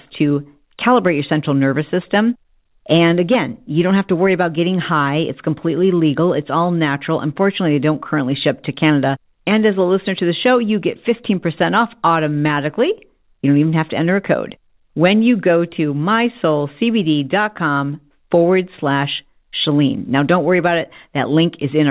to calibrate your central nervous system. And again, you don't have to worry about getting high. It's completely legal, it's all natural. Unfortunately, they don't currently ship to Canada. And as a listener to the show, you get 15% off automatically. You don't even have to enter a code. When you go to mysoulcbd.com forward slash Chalene. Now, don't worry about it. That link is in